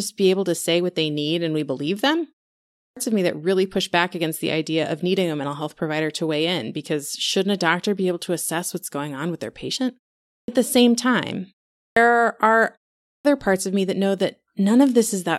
just be able to say what they need and we believe them? Parts of me that really push back against the idea of needing a mental health provider to weigh in because shouldn't a doctor be able to assess what's going on with their patient? at the same time, there are other parts of me that know that none of this is that